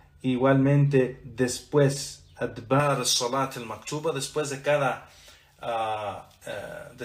igualmente después adbar salat al maktuba después de cada ah, eh,